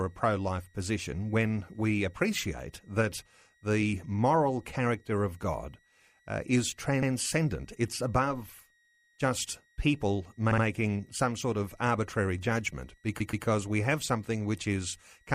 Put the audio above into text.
a pro life position when we appreciate that the moral character of God uh, is transcendent. It's above just people making some sort of arbitrary judgment because we have something which is